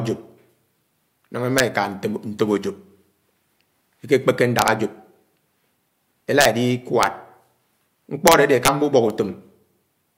ajop nañgá emá eka ñtóp ajop eké kpéké ñdak ajop elá elikwàd, ñkpó adé, ekàmá ùbọk ùtọ́m,